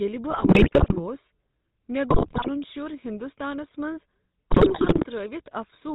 ییٚلہ بہٕ امریکہ گوس، مےٚ گوٚو پنن شُر ہندوستانس منٛز کُن زۄن ترٲوتھ افسوٗص